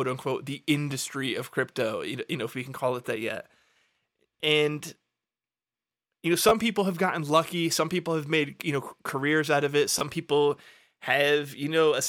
unquote the industry of crypto, you know, if we can call it that yet. And you know, some people have gotten lucky, some people have made you know careers out of it, some people have you know